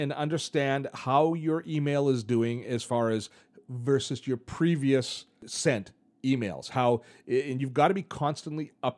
and understand how your email is doing as far as versus your previous sent emails how and you've got to be constantly upping